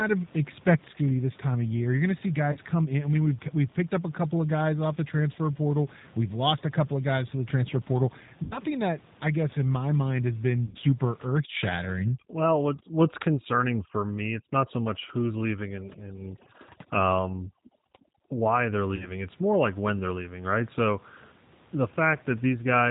of expect Scooty this time of year. You're going to see guys come in. I mean, we've we've picked up a couple of guys off the transfer portal. We've lost a couple of guys to the transfer portal. Nothing that I guess in my mind has been super earth shattering. Well, what what's concerning for me, it's not so much who's leaving and and um, why they're leaving. It's more like when they're leaving, right? So the fact that these guys